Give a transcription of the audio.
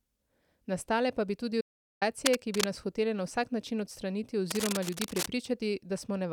Nastale pa bi tudi organizacije, ki bi nas hotele na vsak način odstraniti oziroma ljudi prepričati, da smo